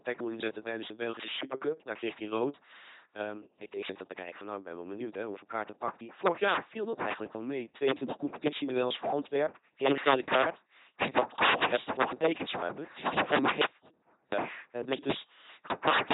tackle inzette tijdens de Belgische Supercup. Daar kreeg hij rood. Ehm, ik, ik zit dat te kijken van, nou, ik ben wel benieuwd hè, hoeveel kaarten pakt hij. Vorig jaar viel dat eigenlijk wel mee. 22 competitieduels voor Antwerp, één gele kaart. Ik denk dat Alvarez daarvoor getekend zou hebben, voor, maar één Eh, dus, dus qua kaartenlast